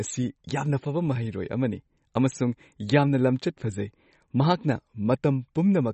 ꯑꯁꯤ ꯌꯥꯝꯅ ꯐꯕ ꯃꯍꯩꯔꯣꯏ ꯑꯃꯅꯤ ꯑꯃꯁꯨꯡ ꯌꯥꯝꯅ ꯂꯝꯆꯠ ꯐꯖꯩ꯫ ꯃꯍꯥꯛꯅ ꯃꯇꯝ ꯄꯨꯝꯅꯃꯛꯇ